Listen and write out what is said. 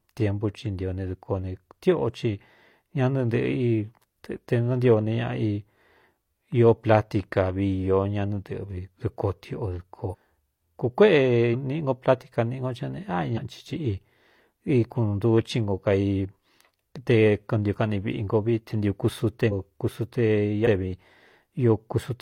tiempú i ntio ne dɨko ne tiꞌo ci ñanɨ ntɨ̄ꞌɨ ite nantio ne ñaꞌ i platica vi ī ñanɨ ɨꞌɨvi dɨko tiꞌo dɨkō kūkuéꞌe nīꞌi ngo platica nīꞌi nko i ne áiña xaꞌan chi ci í í kunu ntuu ci no kate kɨn ntio kaꞌni viꞌi ngo vi te ntiūkusu te o kusu te te vi i kusu